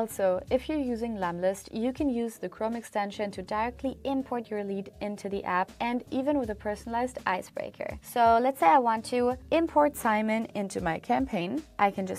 Also, if you're using Lemlist, you can use the Chrome extension to directly import your lead into the app and even with a personalized icebreaker. So let's say I want to import Simon into my campaign. I can